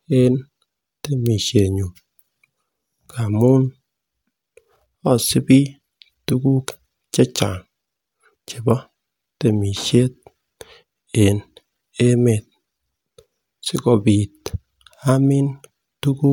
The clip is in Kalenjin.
en temishet nyun ngamun osibi tukuk chechang chebo temishet en emet sikopit amun tukuk